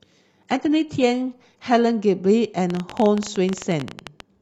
Anthony Then Helen Gilbey and Hon Sui Sen